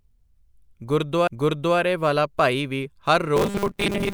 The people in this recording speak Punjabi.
ਗੁਰਦੁਆਰੇ ਵਾਲਾ ਭਾਈ ਵੀ ਹਰ ਰੋਜ਼ ਰੋਟੀ ਨਹੀਂ ਦਿੰਦਾ.